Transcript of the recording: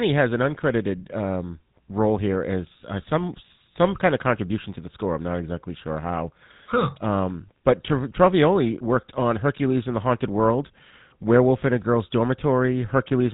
an uncredited um, role here as uh, some some kind of contribution to the score. I'm not exactly sure how. Huh. Um, but Trovajoli worked on Hercules in the Haunted World, Werewolf in a Girl's Dormitory, Hercules